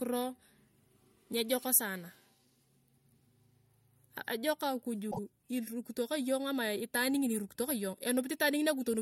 nyakiro, nyejok saana. ejok akuj irukito ka iyong ama itaan ngini irukito ka iyong, enupit itaan ngini akuj tonupitie